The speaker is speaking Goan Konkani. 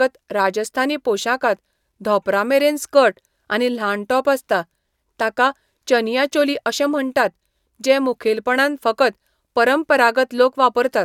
राजस्थानी पोशाखांत धोंपरामेरेन स्कर्ट आनी ल्हान टॉप आसता, ताका चनिया चोली अशें म्हण्टात, जे मुखेलपणान फकत परंपरागत लोक वापरतात.